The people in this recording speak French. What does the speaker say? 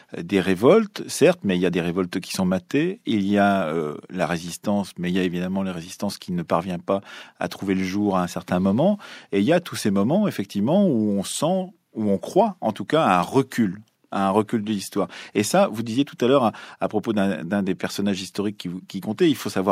euh, des révoltes, certes, mais il y a des révoltes qui sont matées. Il y a euh, la résistance, mais il y a évidemment les résistances qui ne parvient pas à trouver le jour à un certain moment. Et il y a tous ces moments, effectivement, où on sent, où on croit, en tout cas, à un recul un recul de l'histoire. Et ça, vous disiez tout à l'heure à, propos d'un des personnages historiques qui, qui, comptait, il faut savoir